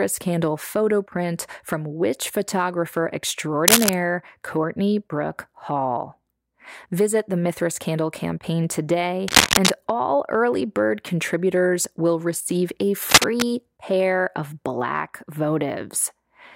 candle photo print from witch photographer extraordinaire Courtney Brooke Hall. Visit the Mithras Candle campaign today, and all early bird contributors will receive a free pair of black votives.